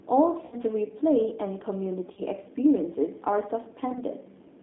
all sensory play and community experiences are suspended